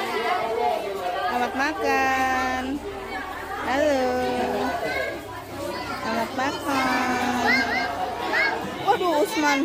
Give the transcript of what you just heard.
Selamat makan. Halo. Selamat makan. Waduh, Usman.